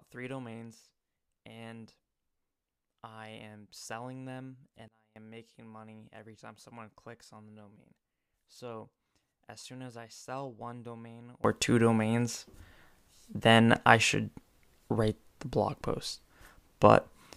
three domains and I am selling them and I am making money every time someone clicks on the domain. So, as soon as I sell one domain or two domains, then I should write the blog post. But